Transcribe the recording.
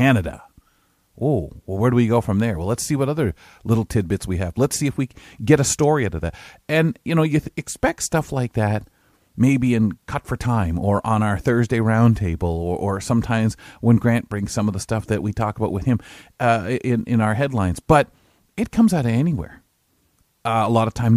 Canada. Oh, well, where do we go from there? Well, let's see what other little tidbits we have. Let's see if we get a story out of that. And, you know, you th- expect stuff like that maybe in Cut for Time or on our Thursday Roundtable or, or sometimes when Grant brings some of the stuff that we talk about with him uh, in, in our headlines. But it comes out of anywhere uh, a lot of time